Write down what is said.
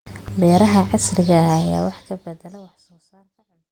Beeraha casriga ah ayaa wax ka beddelay wax soo saarka cuntada.